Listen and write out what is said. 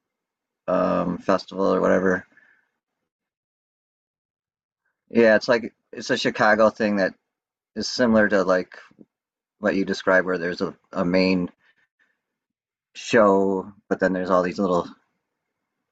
um, Festival or whatever. Yeah, it's like it's a Chicago thing that is similar to like what you described, where there's a, a main show, but then there's all these little